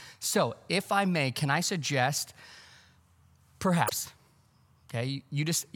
So, if I may, can I suggest perhaps Okay, you just